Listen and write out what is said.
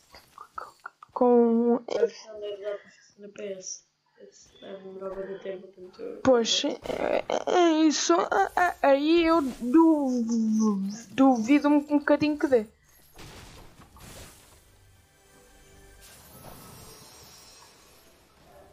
Com. Na PS. Pois, é isso. Aí eu duvido-me um bocadinho que dê.